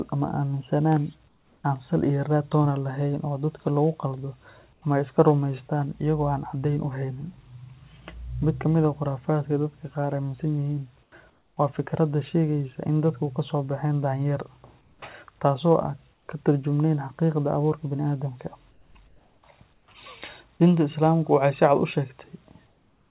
ama aaminsanaan aan sal iyo raad toona lahayn oo dadka lagu qaldo ama ay iska rumaystaan iyagoo aan caddayn u haynin. Mid ka mid ah khurafaadka dadka qaar aaminsan yihiin waa fikradda sheegaysa in dadku kasoo bexeen danyeer, taas oo aan ka turjumayn xaqiiqda abuurka banii'aadamka. Diinta Islaamku waxay si cad u sheegtay